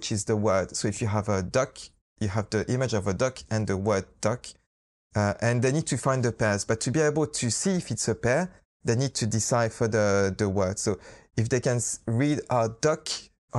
which is the word. So if you have a duck, you have the image of a duck and the word duck. Uh, and they need to find the pairs. But to be able to see if it's a pair, they need to decipher the, the word. So if they can read a duck, oh